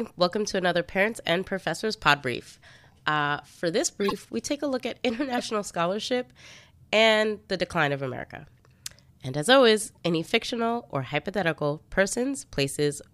Welcome to another Parents and Professors Pod Brief. Uh, for this brief, we take a look at international scholarship and the decline of America. And as always, any fictional or hypothetical persons, places,